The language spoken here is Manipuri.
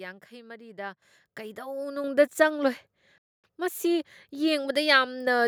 ꯌꯥꯡꯈꯩꯃꯔꯤꯗ ꯀꯩꯗꯧꯅꯨꯡꯗ ꯆꯪꯂꯣꯏ, ꯃꯁꯤ ꯌꯦꯡꯕꯗ ꯌꯥꯝꯅ